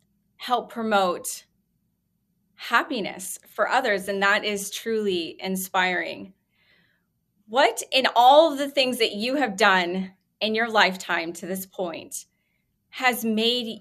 help promote happiness for others. And that is truly inspiring. What in all of the things that you have done in your lifetime to this point has made